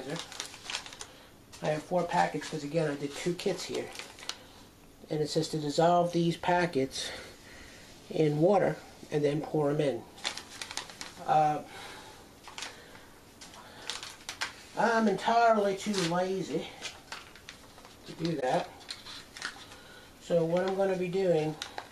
I have four packets because, again, I did two kits here. And it says to dissolve these packets in water and then pour them in. Uh, I'm entirely too lazy to do that. So what I'm going to be doing